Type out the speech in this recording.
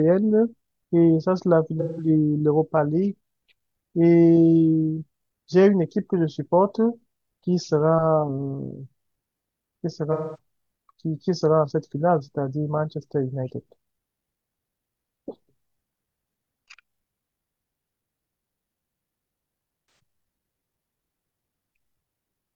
européenne. Et ça, c'est la finale de l'Europa League. Et j'ai une équipe que je supporte qui sera, euh, qui sera qui, qui sera à cette finale, c'est-à-dire Manchester United.